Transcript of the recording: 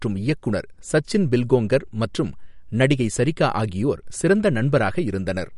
மற்றும் இயக்குனர் சச்சின் பில்கோங்கர் மற்றும் நடிகை சரிகா ஆகியோர் சிறந்த நண்பராக இருந்தனர்